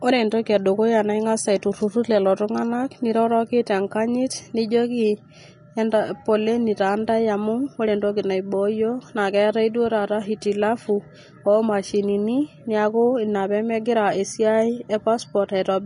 Ore entoki edukuya naa ing'as aitururu lelo tung'ana niroroki te nkanyit, nijoki enta... poleni taa ntae amu ore entoki naiboo iyiok naa keetai duo taata hitilafu oo mashinini neaku inaa pee megira esiai e passport